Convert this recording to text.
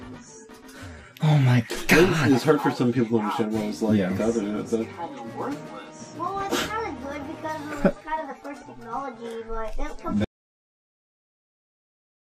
Oh my god. It's hard for some people to understand what it was like. That